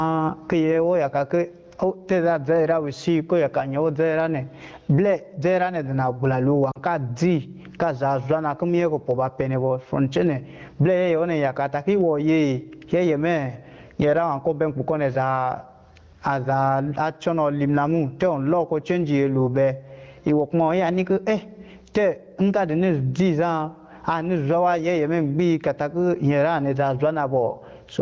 Amaa kɔ̄ nyɛ wɔ yakaa, kɔ̄ a yakaa kɔ̄ o tɛ̄ zā dza nyinyrá wusi? Kó ɔ yaka nyɛ wɔ dza nyinyrá nɛ, blɛ dzanyingrá a dɔ̄ nagbla lo nwan kɔ̄ a dzi, kɔ̄ a zaa zwa na kɔ̄ minyɛ a kupɔ̄ nɛ ba pɛ nɛ bɔ cɛnɛ blɛ yɛyɛ wɔ an yakaa takó iwɔ ye! Yɛyɛ mɛ, nyinyrá nwá kɔ̄ ɔ bɛ nkpi kɔ̄ nɛ azaa azaa a cɔnɔɔ li muna, tɛ̂ ɔnlɔɔ kɔ̄ cenji nyolo bɛ? Iwɔ kuma ɔn yiya ni kɔ tɛ́ nkɔ̄ a dɔ̄ ni dzi zá, a ni zwa wa yɛyɛ mɛ an gbii ta kɔ̄ nyinyrá nwá nɛ azaa zwa na bɔ?